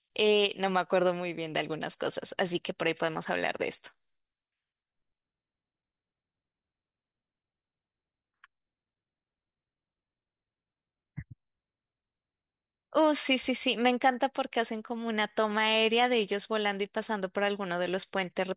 eh, no me acuerdo muy bien de algunas cosas, así que por ahí podemos hablar de esto. Uh, sí, sí, sí, me encanta porque hacen como una toma aérea de ellos volando y pasando por alguno de los puentes